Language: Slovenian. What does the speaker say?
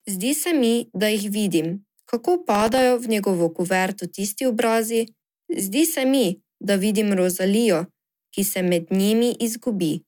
Zdi se mi, da jih vidim, kako padajo v njegovo kuverto tisti obrazi, zdi se mi, da vidim Rozalijo, ki se med njimi izgubi.